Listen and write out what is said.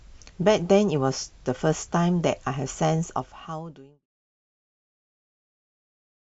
back then IT was the first time that I had sense of how doing business could be really hard